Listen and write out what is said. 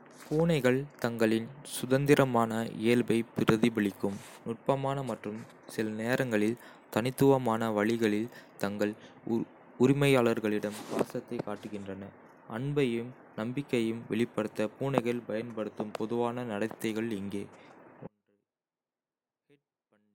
பூனைகள் தங்களின் சுதந்திரமான இயல்பைப் பிரதிபலிக்கும் நுட்பமான மற்றும் சில நேரங்களில் தனித்துவமான வழிகளில் தங்கள் உரிமையாளர்களிடம் பாசத்தைக் காட்டுகின்றன. அன்பையும் நம்பிக்கையையும் வெளிப்படுத்த பூனைகள் பயன்படுத்தும் பொதுவான நடத்தைகள் இங்கே:ஹெட் பன்டிங்